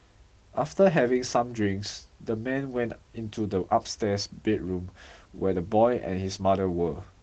after having some drinks the man went into the upstairs bedroom where the boy and his mother were